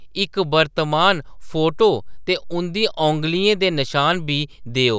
इक वर्तमान फ़ोटो ते उंʼदी औंगलियें दे नशान बी देओ।